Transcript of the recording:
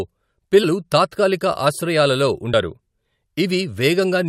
పిల్లలు తాత్కాలిక ఆశ్రయాలలో ఉంటారు, ఇవి వేగంగా